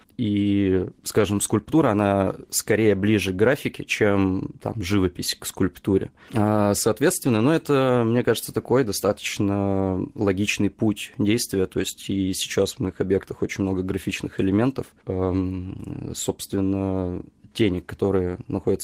И, скажем, скульптура, она скорее ближе к графике, чем там живопись к скульптуре. А, соответственно, ну это, мне кажется, такой достаточно логичный путь действия. То есть и сейчас в моих объектах очень много графичных элементов. Эм, собственно, Тени, которые находятся